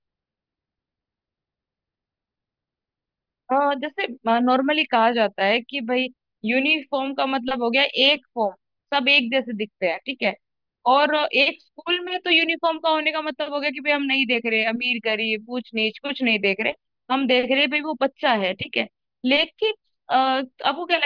अ, जैसे नॉर्मली कहा जाता है कि भाई यूनिफॉर्म का मतलब हो गया एक फॉर्म सब एक जैसे दिखते हैं ठीक है और अ, एक स्कूल में तो यूनिफॉर्म का होने का मतलब हो गया कि भाई हम नहीं देख रहे अमीर गरीब ऊंच नीच कुछ नहीं देख रहे हम देख रहे भाई वो बच्चा है ठीक है लेकिन अ, आपको क्या